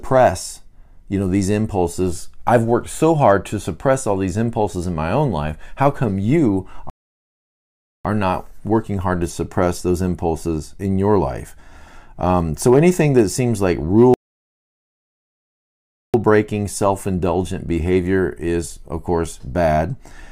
suppress, you know, these impulses? I've worked so hard to suppress all these impulses in my own life. How come you are not working hard to suppress those impulses in your life? Um, so anything that seems like rule breaking, self indulgent behavior is, of course, bad.